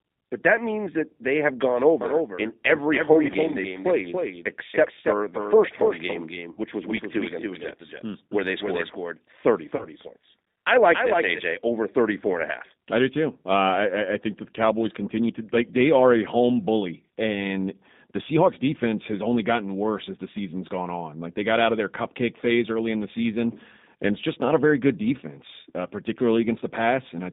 But that means that they have gone over in every home game they've played except for the first home game which was week two against the Jets, hmm. where they scored 30 points. I like this, AJ, over 34 and a half. I do too. Uh, I, I think that the Cowboys continue to, like, they are a home bully. And the Seahawks defense has only gotten worse as the season's gone on. Like, they got out of their cupcake phase early in the season, and it's just not a very good defense, uh, particularly against the pass. And I